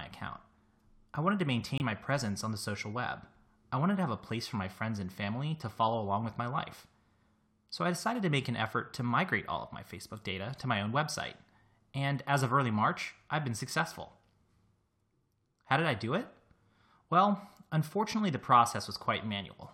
account. I wanted to maintain my presence on the social web. I wanted to have a place for my friends and family to follow along with my life. So I decided to make an effort to migrate all of my Facebook data to my own website. And as of early March, I've been successful. How did I do it? Well, unfortunately, the process was quite manual,